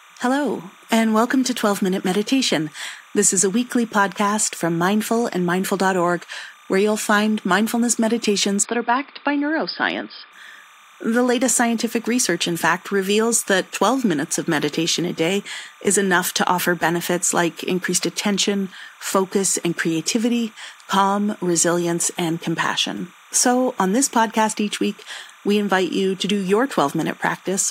Hello, and welcome to 12 Minute Meditation. This is a weekly podcast from Mindful and Mindful.org where you'll find mindfulness meditations that are backed by neuroscience. The latest scientific research, in fact, reveals that 12 minutes of meditation a day is enough to offer benefits like increased attention, focus and creativity, calm, resilience, and compassion. So, on this podcast each week, we invite you to do your 12 minute practice